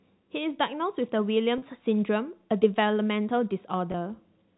he is diagnosed with the Williams Syndrome a developmental disorder